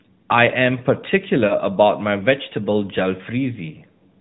I am particular about my Vegetable Jalfrezi